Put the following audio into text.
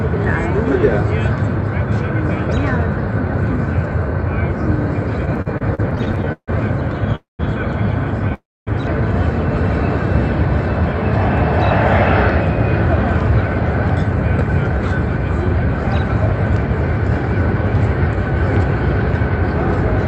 mo din na. Ano